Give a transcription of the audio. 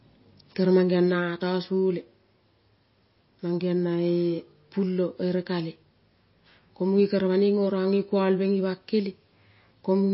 kere mangeon na a to sole, mangeon na pulo ere kale ko mune kere banoi noron ne kuolbe ni ban kele ko mune